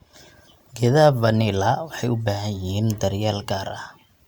Geedaha vanila waxay u baahan yihiin daryeel gaar ah.